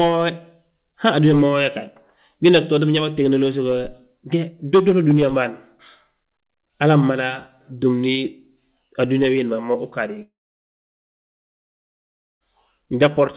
moo we, han a dúniyaa mo we, wee gaaj. Bina btooti biñaŋ tegnolosi goo ge, gdodoge dúniyaan bâan. Halaa mmada túmni a dúniyaa wiindi ma ha mo uu ggaadi Njan bbortabili